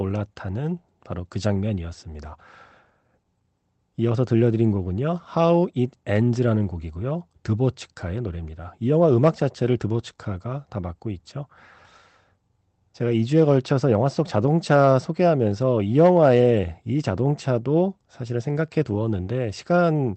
올라타는 바로 그 장면이었습니다. 이어서 들려드린 곡은요. How It Ends라는 곡이고요. 드보츠카의 노래입니다. 이 영화 음악 자체를 드보츠카가 다 맡고 있죠. 제가 2주에 걸쳐서 영화 속 자동차 소개하면서 이영화에이 자동차도 사실은 생각해 두었는데 시간이